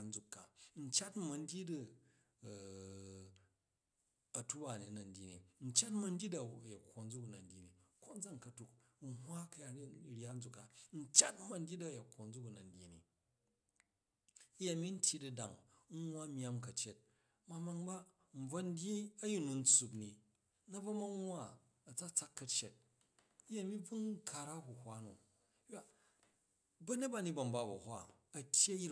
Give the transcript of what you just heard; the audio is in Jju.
nzuk ka, ncat n ma̱n dyyi di a̱tuba a̱nt na̱n dyyi ni ncat n ma̱n dyyi di a̱yekkwo nzuku nan dyyi, konzam ka̱tuk n hwa ka̱yat ryya nzuk ka, n cat n man dyyi de a̱yekkwo nzuk u̱ na̱n dyyi ni, uyenu ntyyi du̱dang n muwa myamm ka̱cat, mamang ba n bcon dyyi a̱yin na n tsuup ni na bvo ma̱n nwwa a̱tsatsak ka̱ccet, uyemi n bva n kara a̱huhwa na, hywa ba̱nyet ba ni ban ba̱ ba̱hwa a̱tyyi a̱yring